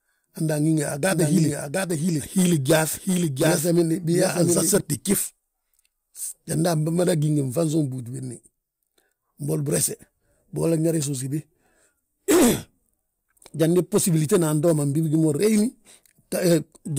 hande angí ngi he, agaata hiile. Anhiili gyaaŧ, biyaa samindi, biyaa ansasati fjif, jandi ambi mada gi ngi nfansuŋ búuti binni. Mbolo brese, bigolla nyaa resu usibi, jandi bosibilitena antoo ma mbi gi mo reyini,